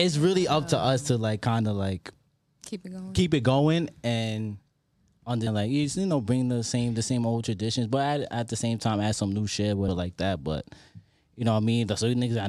it's really up to us to like kind of like keep it going, keep it going, and understand like you know bring the same the same old traditions, but at, at the same time add some new shit, whatever like that. But you know what I mean? The certain niggas I